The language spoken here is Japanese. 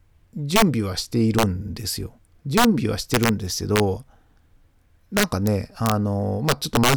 準備はしているんですよ。準備はしてるんですけど、なんかね、あの、まあ、ちょっと真